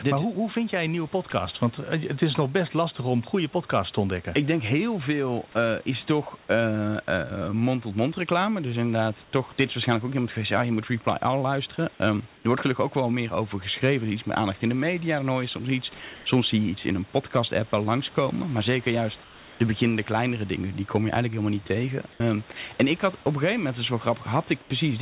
maar hoe, hoe vind jij een nieuwe podcast? Want eh, het is nog best lastig om goede podcasts te ontdekken. Ik denk heel veel eh, is toch mond-tot-mond -mond reclame. Dus inderdaad, toch, dit is waarschijnlijk ook iemand geweest. Ja, je moet Reply al luisteren. Ehm, er wordt gelukkig ook wel meer over geschreven. Iets meer aandacht in de media. nooit soms iets. Soms zie je iets in een podcast-app al langskomen. Maar zeker juist de beginnende kleinere dingen, die kom je eigenlijk helemaal niet tegen. Ehm, en ik had op een gegeven moment, zo is grappig, had ik precies